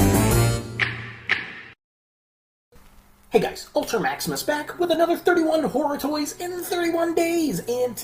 Hey guys, Ultra Maximus back with another 31 Horror Toys in 31 Days, and